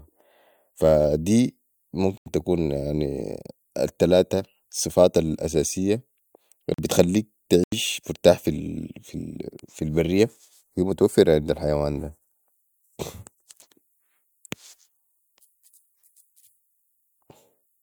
فا دي ممكن تكون يعني التلاته صفات الاساسية البتخليك تعيش في البرية وهي متوفرة عند الحيوان ده